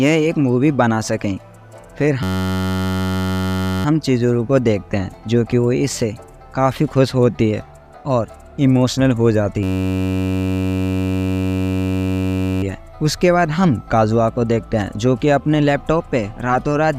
यह एक मूवी बना सकें फिर हम चिजोरू को देखते हैं जो कि वो इससे काफ़ी खुश होती है और इमोशनल हो जाती है उसके बाद हम काजुआ को देखते हैं जो कि अपने लैपटॉप पे रातों रात